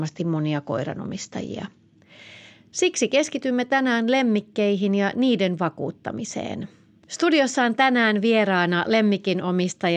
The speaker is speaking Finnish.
varmasti monia koiranomistajia – Siksi keskitymme tänään lemmikkeihin ja niiden vakuuttamiseen. Studiossa on tänään vieraana lemmikin omistaja